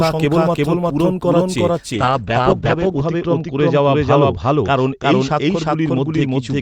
সংখ্যা কেবলমাত্র পূরণ করার চেয়ে তা ব্যাপকভাবে অতিক্রম করে যাওয়া ভাল কারণ এই স্বাক্ষরগুলির মধ্যে কিছু